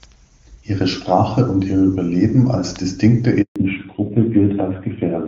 Ihre Sprache und ihr Überleben als distinkte ethnische Gruppe gilt als gefährdet.